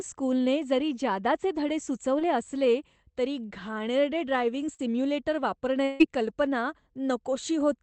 स्कूलने जरी जादाचे धडे सुचवले असले तरी, घाणेरडे ड्रायव्हिंग सिम्युलेटर वापरण्याची कल्पना नकोशी